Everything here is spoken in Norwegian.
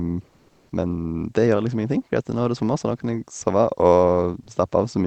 Men det gjør liksom ingenting, fordi at nå er det sommer, så nå kan jeg sove og slappe av så mye